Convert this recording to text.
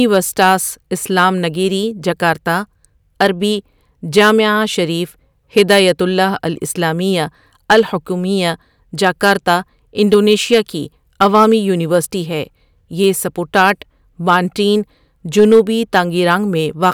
یونیورسٹاس اسلام نگیری جکارتا، عربی جامعة شريف هداية الله الإسلامية الحكومية جاكرتا انڈونیشیا کی عوامی یونیورسٹی ہے یہ سپوٹاٹ ، بانٹین ، جنوبی تانگیرانگ میں